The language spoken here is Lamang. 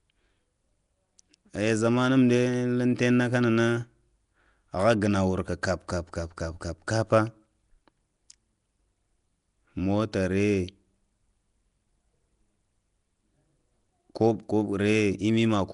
h zama nəŋ mdel lŋtene ka nana ah gənaw wurka kap, kapkap kapa, moto re, kob kob re imuma